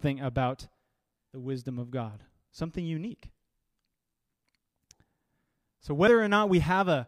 about the wisdom of God, something unique. So, whether or not we have a